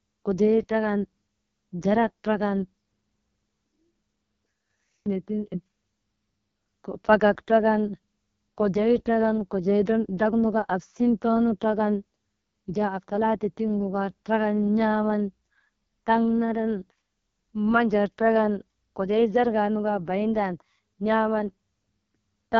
kojee trakan, jarak trakan, «hesitation» fagak trakan, kojee trakan, kojee «hesitation» draknu kaa absin toonu trakan, wujaa ab talaate tiŋgu kaa trakan n̰aaman, taŋ naran manjal trakan, kojee zargaa nu kaa bayin tan n̰aaman taŋ